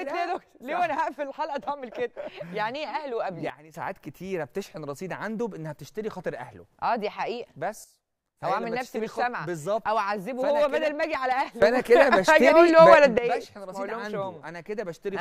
ليه دكتور؟ ليه وانا هقفل الحلقه تعمل كده؟ يعني ايه اهله قبل؟ يعني ساعات كتيره بتشحن رصيد عنده بانها بتشتري خاطر اهله اه دي حقيقه بس او اعمل أيوة، نفسي مش سامعه بالظبط او اعذبه هو بدل ما اجي على اهله فانا كده بشتري اقول له هو انا اتضايقت بشحن رصيد عنده انا كده بشتري